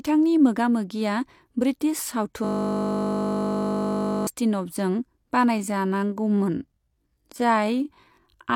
बिथांनि मोगा मोगिआ ब्रिटिश साउथुन उस्तिन'वजों बानायजानांगौमोन, जाय